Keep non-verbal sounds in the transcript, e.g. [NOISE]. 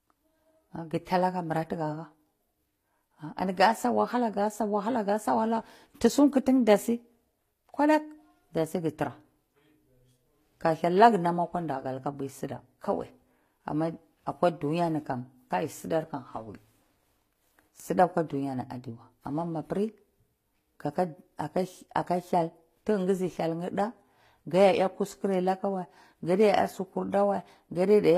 ah gi talaka mure tigaha ani ga sa wahala ga sa wahala ga sawahala nti sun kutine ani datsi [UNINTELLIGIBLE] ani datsi gu tara kaz-hyel nage nam akwanda aga lika bwi sida kowai ama akwa dunyani kam kai sidar kam hawi sida akwa dunyani adi wai ama ma pri kaga aka hyel tigi ngizi hyel nheh gediya ya kuskurer nhe lakaweh kadiya ya sukurda wai